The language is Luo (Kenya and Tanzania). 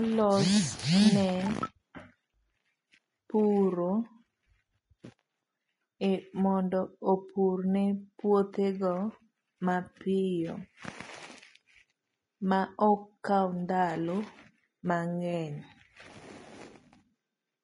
olos ne puro mondo opur ne puothe go mapiyo ma ok kaw ndalo mang'eny.